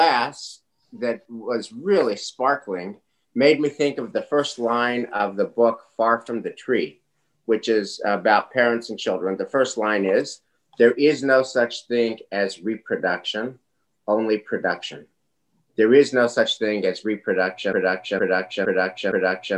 class that was really sparkling made me think of the first line of the book, Far From the Tree, which is about parents and children. The first line is There is no such thing as reproduction, only production. There is no such thing as reproduction, thing